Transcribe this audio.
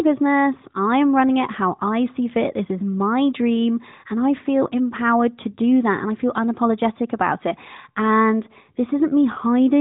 business, I am running it how I see fit, this is my dream, and I feel empowered to do that, and I feel unapologetic about it. And this isn't me hiding